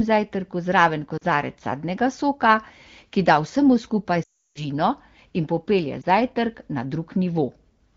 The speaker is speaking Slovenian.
zajtrku zraven kozarec sadnega soka, ki da vsemu skupaj svežino in popelje zajtrk na drug nivo.